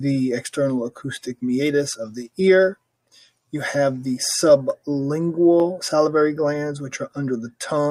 the external acoustic meatus of the ear. You have the sublingual salivary glands, which are under the tongue.